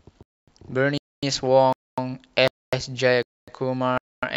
Bernice Wong S Jayakumar